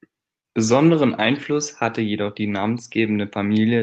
Besonderen Einfluss hatte jedoch die namensgebende Familie